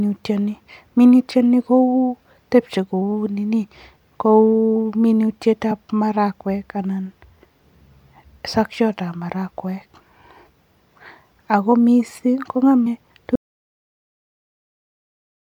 minutieni. Minutieni kou, tepchei kou minutietab marakwek anan sokietab marakwek ako mising kongeme